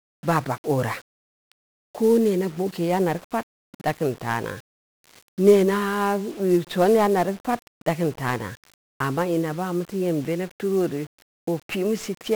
baa bag oora, koo neena gbooke nyana reu pad, da keun taana, nenaa son yana reu pad, da kin taana, amma ina bangna muteu nyam veneb turu reu, oo pi’ mu sitkeya,